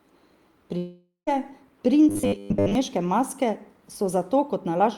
princi in beneške maske so zato kot nalašč